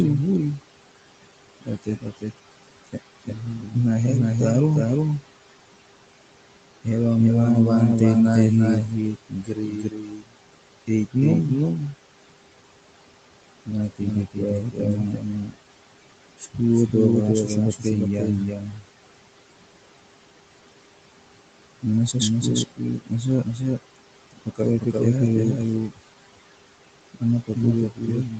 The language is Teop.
Vuri, tea na he a rutaa roho, hiava maa ante naa he grade eight nom naa na teitei koa tea maa skul vai to vausu bata e iaa. Na sa sku na sa vaka vara pete haa roho. Nao na paku roho peho